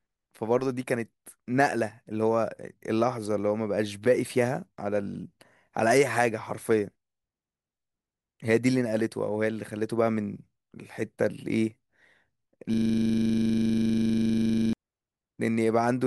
فبرضه دي كانت نقلة اللي هو اللحظة اللي هو ما بقاش باقي فيها على ال... على أي حاجة حرفيا هي دي اللي نقلته أو هي اللي خلته بقى من الحتة الإيه لان يبقى عنده